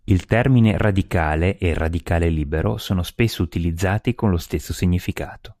Il termine "radicale" e "radicale libero" sono spesso utilizzati con lo stesso significato.